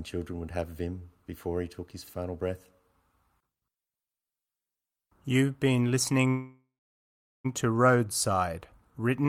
and children would have of him before he took his final breath. You've been listening to Roadside, written